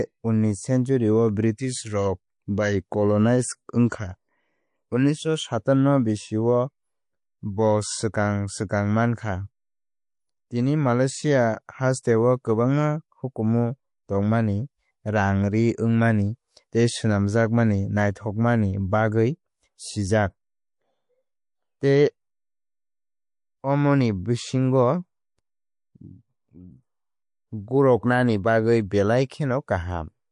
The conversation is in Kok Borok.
unnish century o British rok bai colonize wngkha unnisho satanno bisi o bo swkang swkang mankha. Tini Malaysia hasteo kwbangma hukumu tongmani rangri wngmani tei swnamjakmani naithokmani bagwi sijak. Tei om oni bisingu gorok nani bagui belai khenw kaham.